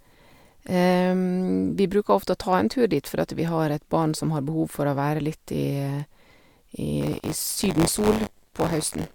Vi bruker ofte å ta en tur dit, for at vi har et barn som har behov for å være litt i i i Sydens sol på høsten.